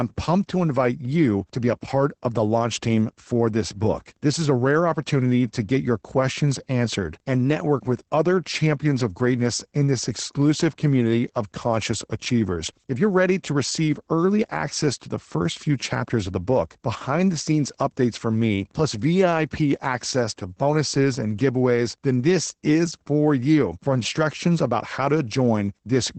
I'm pumped to invite you to be a part of the launch team for this book. This is a rare opportunity to get your questions answered and network with other champions of greatness in this exclusive community of conscious achievers. If you're ready to receive early access to the first few chapters of the book, behind the scenes updates from me, plus VIP access to bonuses, and giveaways, then this is for you. For instructions about how to join this